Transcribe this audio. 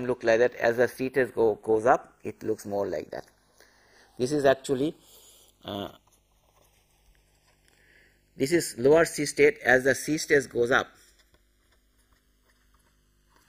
look like that as the sea state go, goes up it looks more like that. This is actually uh, this is lower sea state as the sea state goes up